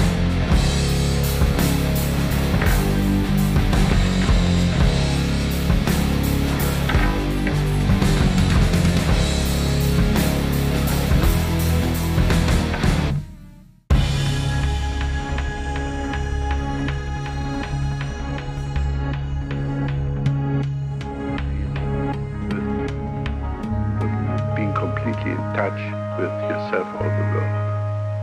touch with yourself or the world?